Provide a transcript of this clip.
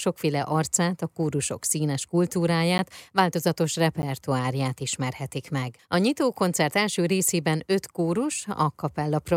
sokféle arcát, a kórusok színes kultúráját, változatos repertoárját ismerhetik meg. A nyitó koncert első részében öt kórus a kapella